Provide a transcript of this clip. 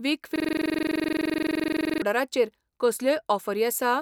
वीकफील्ड पावडरा चेर कसल्योय ऑफरी आसा